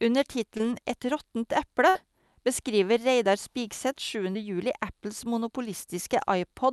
Under tittelen «Et råttent eple» beskriver Reidar Spigseth 7. juli Apples monopolistiske iPod-